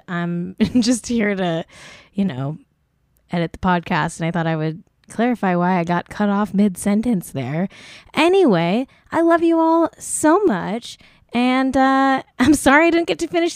I'm just here to, you know, edit the podcast. And I thought I would clarify why I got cut off mid sentence there. Anyway, I love you all so much. And uh, I'm sorry I didn't get to finish